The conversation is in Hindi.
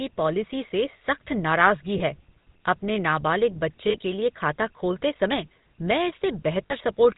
की पॉलिसी से सख्त नाराजगी है। अपने नाबालिग बच्चे के लिए खाता खोलते समय मैं इससे बेहतर सपोर्ट